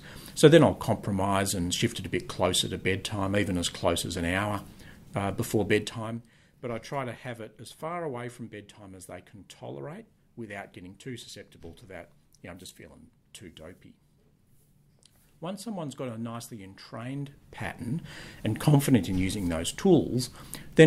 So then I'll compromise and shift it a bit closer to bedtime, even as close as an hour uh, before bedtime. But I try to have it as far away from bedtime as they can tolerate without getting too susceptible to that. Yeah, I'm just feeling too dopey. Once someone's got a nicely entrained pattern and confident in using those tools, then